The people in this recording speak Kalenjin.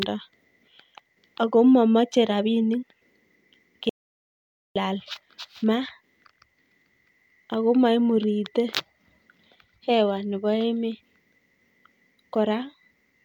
akomamache rabinik kel, asilal ma akomaimurite hewa nebo emet kora